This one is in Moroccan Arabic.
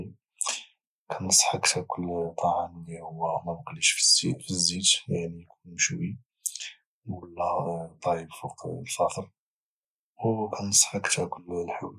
كنصحك تاكل طعام اللي هو ممقليش في الزيت يعني اكون مشوي اولى طايب فوق الفاخر او كنصحك تاكل الحوت